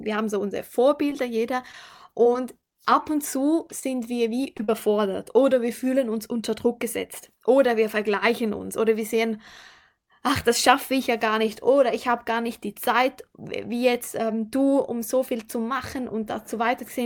wir haben so unsere Vorbilder, jeder. Und ab und zu sind wir wie überfordert oder wir fühlen uns unter Druck gesetzt oder wir vergleichen uns oder wir sehen, ach, das schaffe ich ja gar nicht oder ich habe gar nicht die Zeit, wie jetzt ähm, du, um so viel zu machen und dazu weiterzusehen